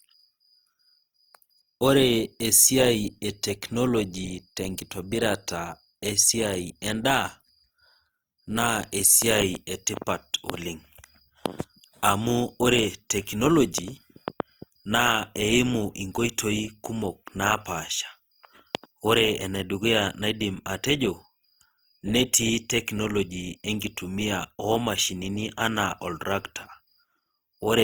Ore esiai eteknoloji tenkitobirata esiai endaa naa esiai etipat oleng amu ore technology naa eimu nkoitoi kumok napasha , ore enedukuya naidim atejo netii technology enkitumia omashinini anaa oltractor, ore